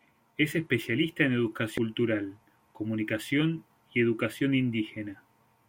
Es especialista en educación intercultural, comunicación y educación indígena.